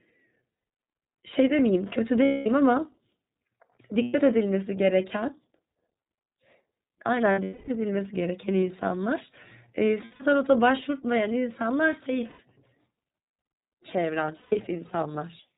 şey demeyeyim, kötü demeyeyim ama dikkat edilmesi gereken, aynen dikkat edilmesi gereken insanlar, e, seni tarota başvurtmayan insanlar safe çevren, safe insanlar.